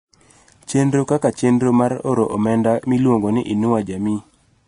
Chenro kaka chenro mar oro omenda miluongo ni "Inua Jamii